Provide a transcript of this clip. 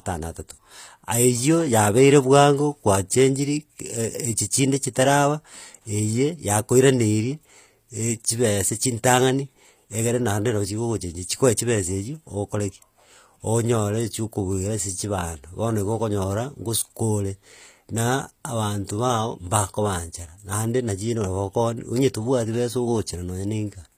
atano atato. Aeywo yabeire bwango, gwachenchiri ke- e- e echi chinde chitaraba, eye yakoiraneirie echibesa chintang'ani egere naende no chigogochengi chikoe chibesa echio okore ki onyore echia okoburugera ase chibando. Bono iga okonyora, ngosuka ore, na abanto bago mbakoba nchara, naende na jiro nabo okooni, onye tobwati besa ogochera nonye nka,